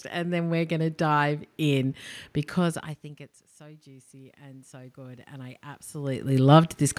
and then we're going to dive in because I think it's so juicy and so good. And I absolutely loved this